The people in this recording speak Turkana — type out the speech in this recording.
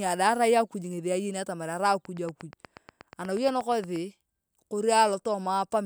dang arai akuj. Akuj anawi anakosi kori alotooma a